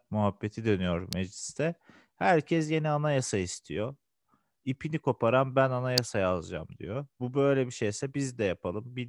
muhabbeti dönüyor mecliste. Herkes yeni anayasa istiyor. İpini koparan ben anayasa yazacağım diyor. Bu böyle bir şeyse biz de yapalım. Bil,